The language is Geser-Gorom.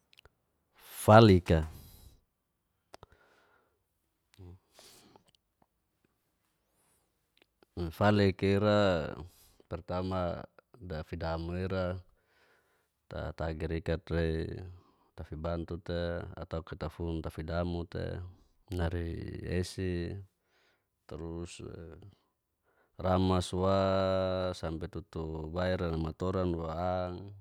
Falika falika ira pertama dafidamui'ra tagirikat'le tafibantu te atauka tafun tafidamu te nareiesi, tarus ramasw. sampe tutu ubairan matoranwa'a,